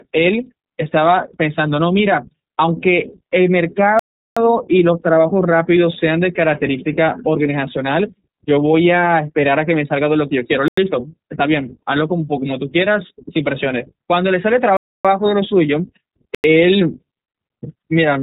Él estaba pensando, no, mira, aunque el mercado y los trabajos rápidos sean de característica organizacional, yo voy a esperar a que me salga de lo que yo quiero. Listo, está bien, hazlo como, como tú quieras, sin presiones. Cuando le sale trabajo de lo suyo, él Mira,